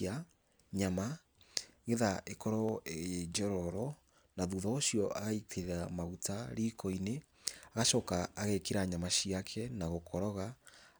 nyama, nĩgetha ĩkorwo ĩ njororo na thutha ũcio agaitĩrĩra maguta riko-inĩ, agacoka agekĩra nyama ciake na gũkoroga